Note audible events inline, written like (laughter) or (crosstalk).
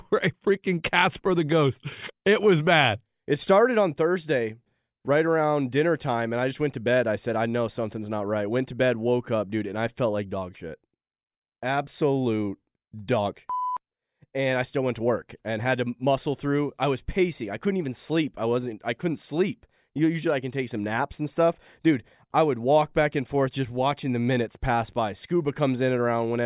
were a freaking Casper the Ghost. It was bad. It started on Thursday, right around dinner time, and I just went to bed. I said, I know something's not right. Went to bed, woke up, dude, and I felt like dog shit absolute dog. (laughs) And I still went to work and had to muscle through. I was pacing. I couldn't even sleep. I wasn't. I couldn't sleep. Usually I can take some naps and stuff. Dude, I would walk back and forth just watching the minutes pass by. Scuba comes in and around